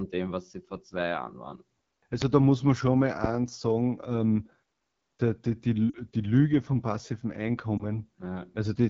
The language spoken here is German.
dem, was sie vor zwei Jahren waren. Also da muss man schon mal eins sagen, ähm, die, die, die, die, Lüge vom passiven Einkommen, ja. also das,